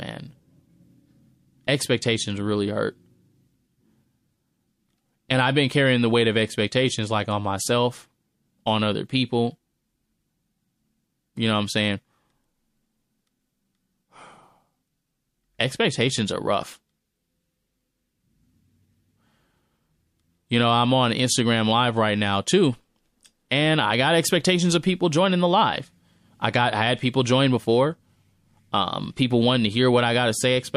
man. Expectations really hurt. And I've been carrying the weight of expectations like on myself, on other people. You know what I'm saying? expectations are rough. You know, I'm on Instagram live right now too, and I got expectations of people joining the live. I got I had people join before. Um, people wanting to hear what I got to say, expect